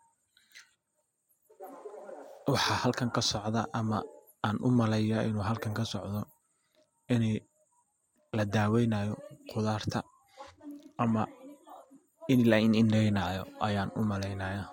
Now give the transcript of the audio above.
waxaa halkan kasocda ama aan u maleya inu halkan kasocda ini ladawaynayo qudarta ama ini la indha indhaynaayo ayan u malaynaya.